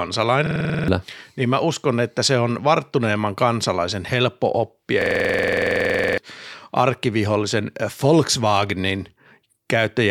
kansalainen. Kyllä. Niin mä uskon, että se on varttuneemman kansalaisen helppo oppia. arkkivihollisen äh, Volkswagenin